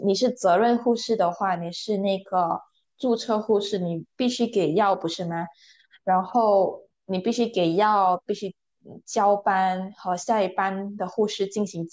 你是责任护士的话，你是那个注册护士，你必须给药，不是吗？然后你必须给药，必须嗯交班和下一班的护士进行